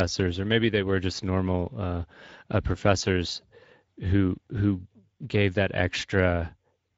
professors, or maybe they were just normal uh, uh, professors who who gave that extra